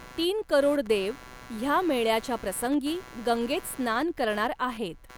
तीन करोड देव ह्या मेळ्याच्या प्रसंगी गंगेत स्नान करणार आहेत.